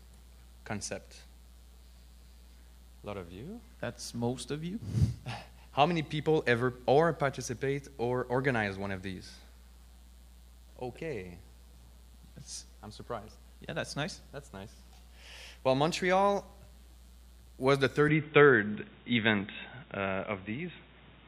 concept? A lot of you. That's most of you. how many people ever or participate or organize one of these? Okay. That's, I'm surprised. Yeah, that's nice. That's nice. Well, Montreal was the 33rd event uh, of these.